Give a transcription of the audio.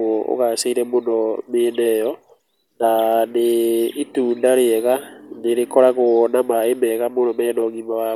ũgacĩire mũno mĩena ĩyo. Nĩ itunda rĩega nĩrĩkoragwo na maaĩ mega mũno mena ũgima wa